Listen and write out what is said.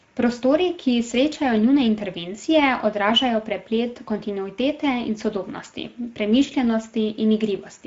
Prostori, ki srečajo njune intervencije, odražajo preplet kontinuitete in sodobnosti, premišljenosti in igrivosti.